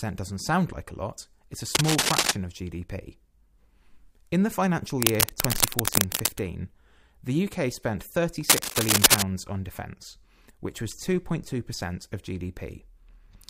doesn't sound like a lot, it's a small fraction of GDP. In the financial year 2014 15, the UK spent £36 billion on defence, which was 2.2% of GDP.